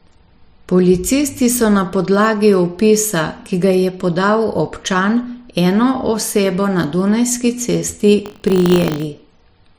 Policisti so na podlagi opisa, ki ga je podal občan, eno osebo na Dunajski cesti prijeli.